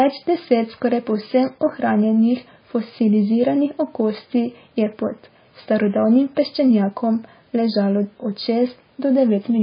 Več deset skoraj povsem ohranjenih fosiliziranih okostji je pod starodavnim peščenjakom ležalo od šest do devet